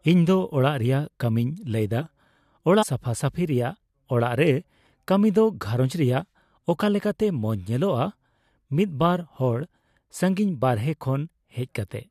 ᱤᱧᱫᱚ ᱚᱲᱟᱜ ᱨᱮᱭᱟᱜ ᱠᱟᱹᱢᱤᱧ ᱞᱟᱹᱭᱫᱟ ᱚᱲᱟᱜ ᱥᱟᱯᱷᱟ ᱥᱟᱹᱯᱷᱤ ᱨᱮᱭᱟᱜ ᱚᱲᱟᱜ ᱨᱮ ᱠᱟᱹᱢᱤ ᱫᱚ ᱜᱷᱟᱨᱚᱧᱡᱽ ᱨᱮᱭᱟᱜ ᱚᱠᱟ ᱞᱮᱠᱟᱛᱮ ᱢᱚᱸᱡᱽ ᱧᱮᱞᱚᱜᱼᱟ ᱢᱤᱫᱵᱟᱨ ᱦᱚᱲ ᱥᱟᱹᱜᱤᱧ ᱵᱟᱨᱦᱮ ᱠᱷᱚᱱ ᱦᱮᱡ ᱠᱟᱛᱮᱜ